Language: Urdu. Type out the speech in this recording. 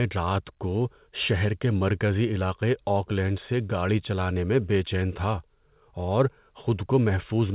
رات کو شہر کے مرکزی علاقہ آکلینڈ سے گاڑی چلانے میں بے چین تھا اور خود کو محفوظ